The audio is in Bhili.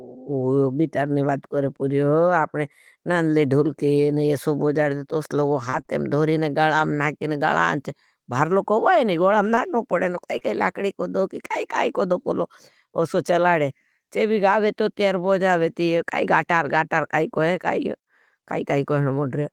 बीटार ने बात करें पुर्यो, आपने नानले धुलके ने एसो बोजाड़ें। तोसलो वो हाथ एम धोरीने गलाम नाके ने गलांचे। भार लोग कोवाईने ने गलाम नाकनो पड़ेन। काई काई लाकड़ी कोड़ो, काई काई कोड़ो पुलो उसो चलाड़ें। चे भी गावें तो तेर बोजावें ती काई गाटार, काई काई कोवाईं।